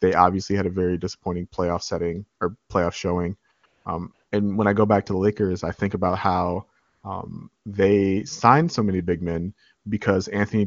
they obviously had a very disappointing playoff setting or playoff showing. Um, and when I go back to the Lakers, I think about how um, they signed so many big men because Anthony